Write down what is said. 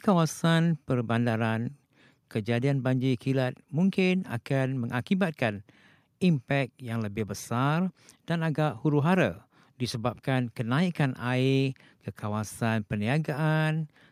kawasan perbandaran, kejadian banjir kilat mungkin akan mengakibatkan impak yang lebih besar dan agak huru-hara disebabkan kenaikan air ke kawasan perniagaan,